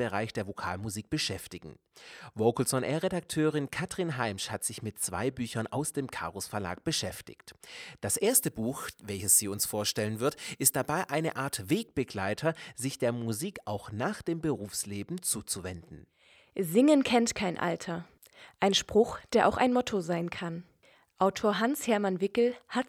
Bereich der Vokalmusik beschäftigen. Vocals on Air Redakteurin Katrin Heimsch hat sich mit zwei Büchern aus dem Karus Verlag beschäftigt. Das erste Buch, welches sie uns vorstellen wird, ist dabei eine Art Wegbegleiter, sich der Musik auch nach dem Berufsleben zuzuwenden. Singen kennt kein Alter. Ein Spruch, der auch ein Motto sein kann. Autor Hans-Hermann Wickel hat